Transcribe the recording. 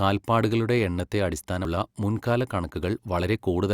കാല്പാടുകളുടെ എണ്ണത്തെ അടിസ്ഥാനമാക്കിയുള്ള മുൻകാല കണക്കുകൾ വളരെ കൂടുതലായിരുന്നു.